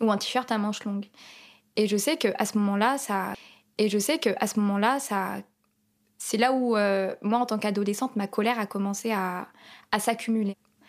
Ou un t-shirt à manches longues. Et je sais que à ce moment-là, ça, c'est là où, euh, moi, en tant qu'adolescente, ma colère a commencé à, s'accumuler.